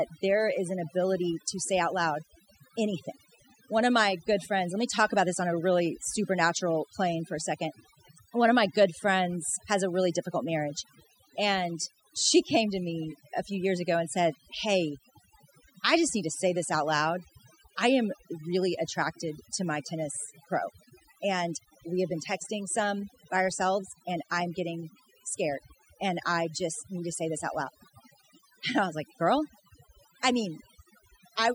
that there is an ability to say out loud anything. One of my good friends, let me talk about this on a really supernatural plane for a second. One of my good friends has a really difficult marriage. And she came to me a few years ago and said, Hey, I just need to say this out loud. I am really attracted to my tennis pro. And we have been texting some by ourselves, and I'm getting scared. And I just need to say this out loud. And I was like, Girl, I mean, I,